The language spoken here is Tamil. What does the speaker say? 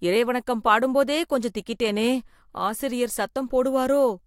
இறை வணக்கம் பாடும்போதே கொஞ்சம் திக்கிட்டேனே... ஆசிரியர் சத்தம் போடுவாரோ...